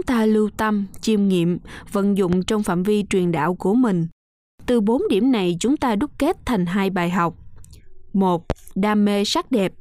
ta lưu tâm chiêm nghiệm vận dụng trong phạm vi truyền đạo của mình từ bốn điểm này chúng ta đúc kết thành hai bài học một đam mê sắc đẹp